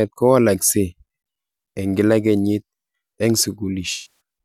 kowaleksei eng kila kenyit eng sukulishek.